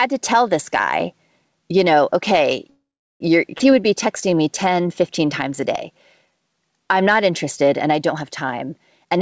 to tell this guy, you know, okay, you're, because he would be texting me 10, 15 times a day. I'm not interested and I don't have time. And